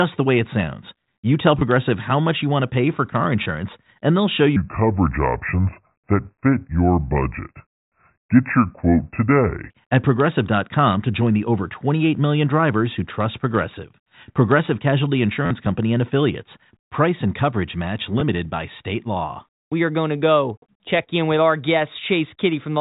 just the way it sounds. You tell Progressive how much you want to pay for car insurance, and they'll show you coverage options that fit your budget. Get your quote today at progressive.com to join the over 28 million drivers who trust Progressive. Progressive Casualty Insurance Company and Affiliates. Price and coverage match limited by state law. We are going to go check in with our guest, Chase Kiddy from the